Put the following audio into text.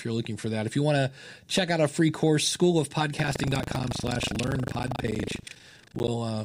you're looking for that, if you want to check out a free course, schoolofpodcasting.com slash learn pod page will uh,